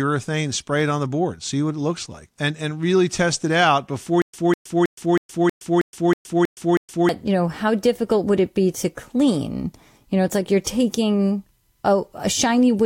urethane, spray it on the board, see what it looks like, and and really test it out before that you know how difficult would it be to clean? You know, it's like you're taking a, a shiny wood